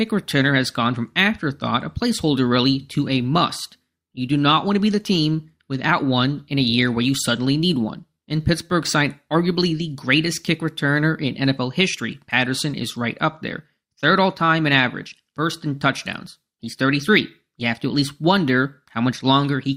returner has gone from afterthought, a placeholder really, to a must. You do not want to be the team without one in a year where you suddenly need one. And Pittsburgh signed arguably the greatest kick returner in NFL history. Patterson is right up there. Third all time in average, first in touchdowns. He's 33. You have to at least wonder how much longer he